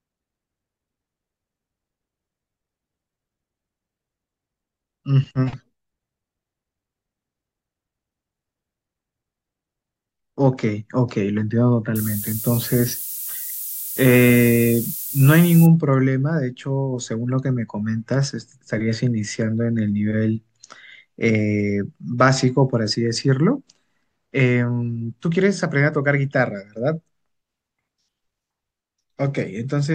Ujú, Ok, ok, lo entiendo totalmente. Entonces, Eh, no hay ningún problema, de hecho, según lo que me comentas, est- estarías iniciando en el nivel eh, básico, por así decirlo. Em, tú quieres aprender a tocar guitarra, ¿verdad? Ok, entonces,